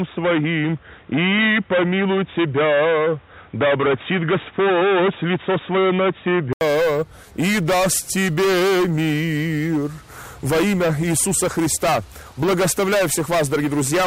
своим и помилует тебя. Да обратит Господь лицо свое на тебя и даст тебе мир. Во имя Иисуса Христа. Благоставляю всех вас, дорогие друзья,